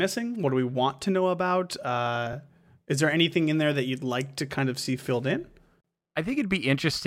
missing? What do we want to know about? Uh, is there anything in there that you'd like to kind of see filled in? I think it'd be interesting